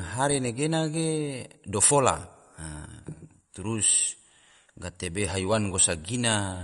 hare anggena ge dofola, turus gatebe haiwan gosagina,